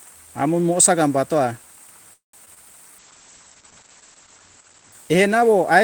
amo mosaga batoa enawo